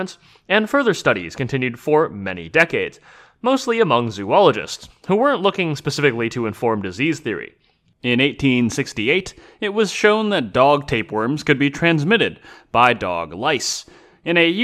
and further studies continued for many decades, mostly among zoologists, who weren't looking specifically to inform disease theory. In 1868, it was shown that dog tapeworms could be transmitted by dog lice, in a